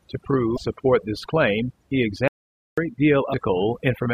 To prove support this claim, he examines great deal statistical